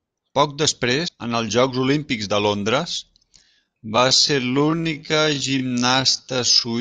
Poc després, en els Jocs Olímpics de Londres, va ser l'única gimnasta